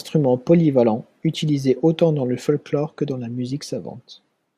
instrument polyvalent utilisé autant dans le folklore que dans la musique savante.